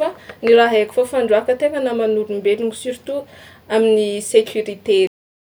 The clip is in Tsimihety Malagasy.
fa ny raha haiko fao fandroàka tena naman'olombelona surtout amin'ny sécurité